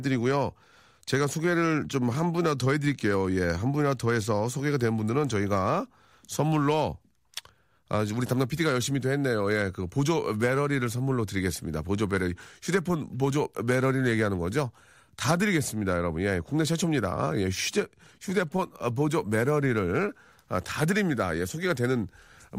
해드리고요. 제가 소개를 좀 한 분이나 더 해드릴게요. 예, 한 분이나 더 해서 소개가 된 분들은 저희가 선물로 아, 우리 담당 PD가 열심히 도 했네요. 예, 그 보조 메러리를 선물로 드리겠습니다. 보조 메러리. 휴대폰 보조 메러리를 얘기하는 거죠. 다 드리겠습니다, 여러분. 예, 국내 최초입니다. 예, 휴대, 휴대폰 어, 보조 메러리를 아, 다 드립니다. 예, 소개가 되는